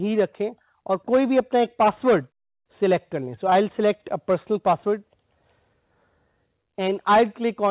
ही रखें और कोई भी अपना एक पासवर्ड सिलेक्ट कर लें so I will select a personal password and I click